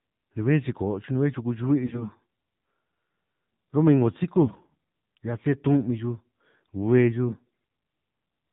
ni bé si koo' xuj ni bé chuku chu'hui' min xuj, ro'min 'ngo sikúj hiaj sé tun' min xuj bbé xuj